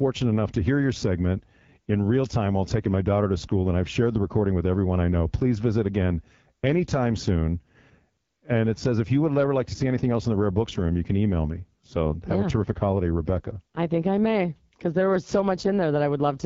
fortunate enough to hear your segment in real time while taking my daughter to school, and I've shared the recording with everyone I know. Please visit again anytime soon. And it says, if you would ever like to see anything else in the Rare Books Room, you can email me. So have yeah. a terrific holiday, Rebecca. I think I may, because there was so much in there that I would love to